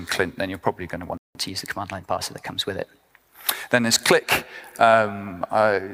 Clint, then you're probably going to want to use the command line parser that comes with it. Then there's Click. Um, uh,